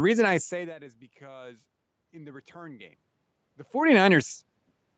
reason I say that is because in the return game, the 49ers